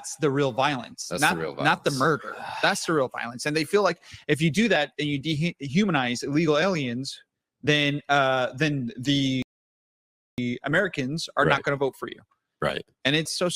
the real violence. That's not, the real violence. Not the murder. That's the real violence. And they feel like if you do that and you dehumanize illegal aliens, then uh, then the Americans are right. not going to vote for you. Right. And it's so